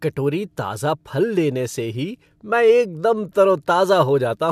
कटोरी ताजा फल लेने से ही मैं एकदम तरोताजा हो जाता